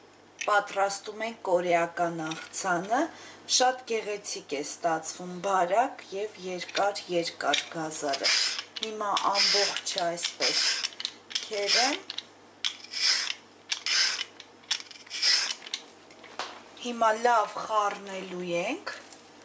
պատրաստում են կորեական աղցանը, շատ գեղեցիկ է ստացվում բարակ և երկար-երկար գազարը։ Հիմա ամբողջը այսպես կերեմ, Հիմա լավ խառնելու ենք,